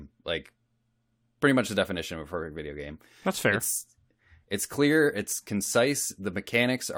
Like pretty much the definition of a perfect video game. That's fair. It's, it's clear, it's concise, the mechanics